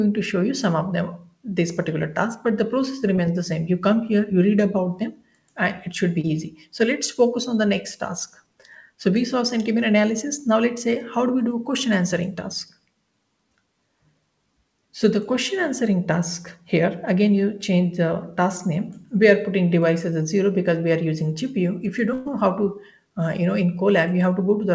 going to show you some of them, this particular task, but the process remains the same. You come here, you read about them, and it should be easy. So let's focus on the next task. So we saw sentiment analysis. Now let's say how do we do question answering task? So the question answering task here, again, you change the task name. We are putting device as zero because we are using GPU. If you don't know how to, uh, you know, in Colab, you have to go to the